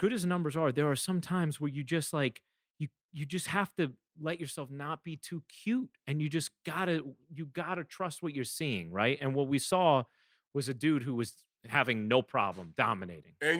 good as the numbers are, there are some times where you just like you you just have to let yourself not be too cute and you just gotta you gotta trust what you're seeing right and what we saw was a dude who was having no problem dominating and